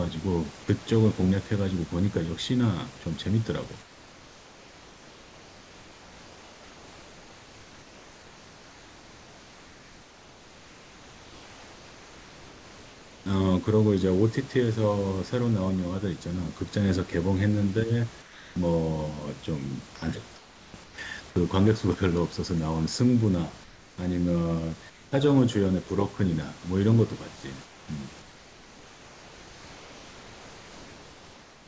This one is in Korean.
싶어가지고 그쪽을 공략해가지고 보니까 역시나 좀 재밌더라고. 어, 그러고 이제 OTT에서 새로 나온 영화들 있잖아. 극장에서 개봉했는데, 뭐, 좀, 안, 그 관객수가 별로 없어서 나온 승부나 아니면 하정우 주연의 브로큰이나 뭐 이런 것도 봤지. 음.